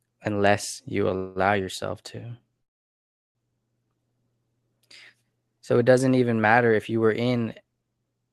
unless you allow yourself to. So it doesn't even matter if you were in